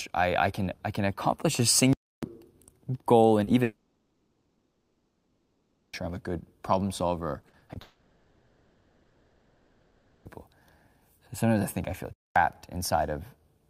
I, I, can I can accomplish a singular goal, and even I'm a good problem solver, people. So sometimes I think I feel trapped inside of